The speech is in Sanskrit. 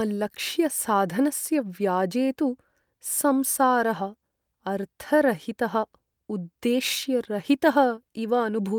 लक्ष्यसाधनस्य व्याजे तु संसारः अर्थरहितः उद्देश्यरहितः इव अनुभूयते।